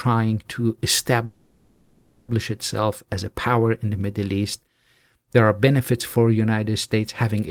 trying to establish itself as a power in the Middle East. There are benefits for United States having